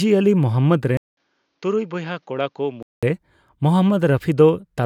ᱟᱹᱞᱤ ᱢᱚᱦᱚᱢᱽᱢᱚᱫ ᱨᱮᱱ ᱛᱩᱨᱩᱭ ᱵᱚᱭᱦᱟ ᱠᱚᱲᱟ ᱠᱚ ᱢᱩᱫᱨᱮ ᱢᱚᱦᱚᱢᱽᱢᱚᱫ ᱨᱚᱯᱷᱤ ᱫᱚ